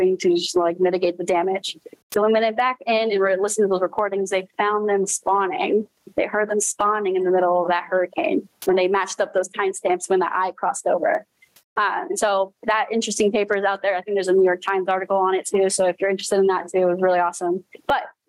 hoping to just like mitigate the damage. So when they went back in and were listening to those recordings, they found them spawning. They heard them spawning in the middle of that hurricane when they matched up those timestamps when the eye crossed over and um, so that interesting paper is out there. I think there's a New York Times article on it too. So if you're interested in that too, it was really awesome. But